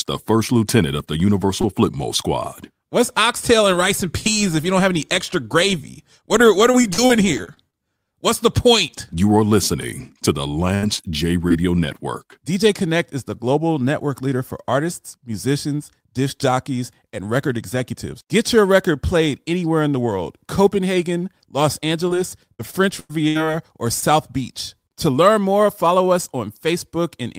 the first lieutenant of the Universal Flipmode Squad. What's oxtail and rice and peas if you don't have any extra gravy? What are what are we doing here? What's the point? You are listening to the Lance J Radio Network. DJ Connect is the global network leader for artists, musicians disc jockeys, and record executives. Get your record played anywhere in the world Copenhagen, Los Angeles, the French Riviera, or South Beach. To learn more, follow us on Facebook and